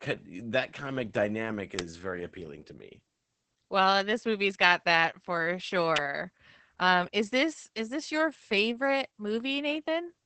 that comic dynamic is very appealing to me well uh, this movie's got that for sure um, is this is this your favorite movie nathan